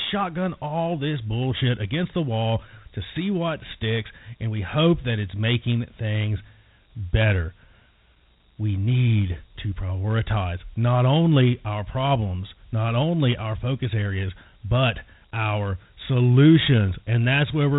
shotgun all this bullshit against the wall to see what sticks, and we hope that it's making things better. We need to prioritize not only our problems, not only our focus areas, but our solutions. And that's where we're